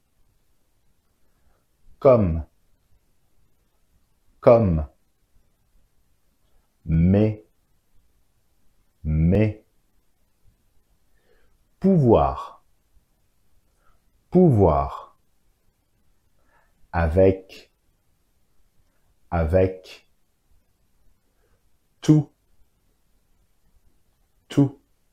comme, comme, mais, mais, pouvoir, pouvoir, avec, avec, tout, tout,